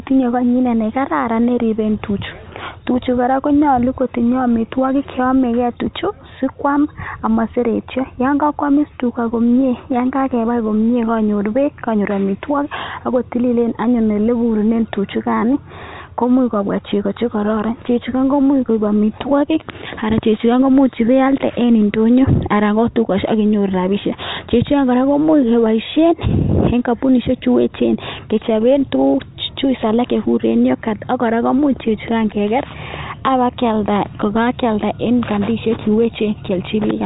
itinye koingwai ne kararan neripen tuchu, tuchukan konyolu kotinyei amitwokik che yomekei sikwaam amaseretio, yon kakwamiis tuga komnye, yon kakepai komnye kanyor beek, kanyor amitwokik ako tililen anyun ole ipuren tuchukan komuch kobwa chego koraran. Chechoton komuch koip amitwokik anan chechukan komuch ipialde eng indonyo anan ko dukesiek akinyoru rapishek. Chechukan kora komuch kepoishen eng kampunisiek chu echen kechopen tugun chuis alak che kikuren yoghurt ak kora chechukan kora kemuch keker ako ipkealda kokakealda eng kambishek che echen kialchi biik